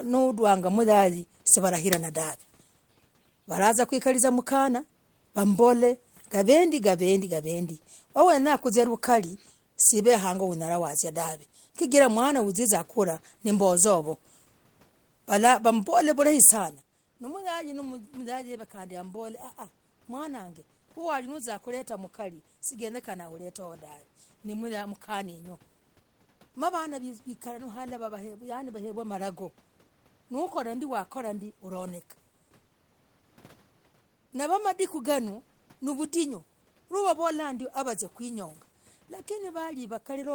rwanga moyai sihirana dahv walazaa kuikalizaa mkanah wambol gavendii gavendii gavendii no wanya kuzialukarii siv hang'oo hunyalah wazizaa dahv chigirah mwana uzizaku ku kulah ni mbozoovoo mala wambol vulai sana nomyai kandi wambol mwana ag huwalikuletah mkarii genyekana urete huyoo dahv nimyaa mkanah enyuu navanah wakazwahalalah wavor yani wahevuah marangoo nuukorandii wakorerah gwonyekah namadiku nganooh nivudinyu nuuvavolahndio navazia kuinyongah lakini wali wakar